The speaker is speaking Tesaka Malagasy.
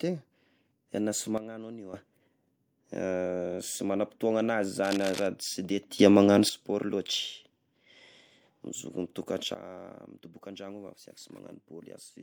tegna sy magnano anio iaho, sy manam-potoagna an'azy zagny iaho sady sy da tia magnano sport loatry, misovy mitokatra midoboky an-dragno iaho fa iaho sy magnano boly, iaho sy